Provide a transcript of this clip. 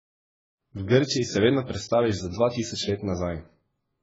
V Grčiji se vedno prestaviš za dva tisoč let nazaj.